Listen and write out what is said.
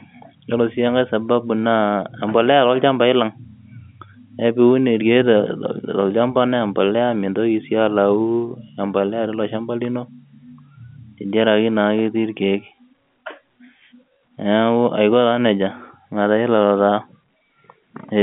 sii engae naa empolea